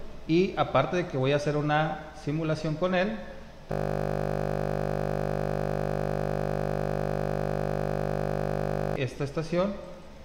y aparte de que voy a hacer una simulación con él, esta estación